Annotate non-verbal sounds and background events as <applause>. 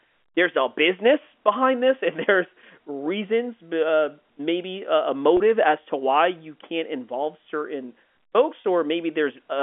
there's a business behind this and <laughs> there's reasons uh, maybe a, a, motive as to why you can't involve certain folks or maybe there's